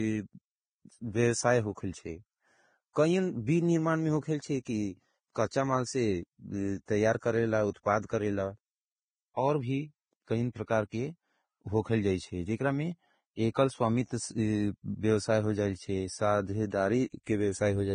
व्याख्यान हो गई छे काईं बी निर्मान में हो गई छे कि काचा माल से तैयार करेला, उत्पाद करेला, और भी काईं परकार के हो गई छे जेकरा में एकल स्वामित बेवसाय हो गई छे, साध्य, दारी के बेवसाय हो गई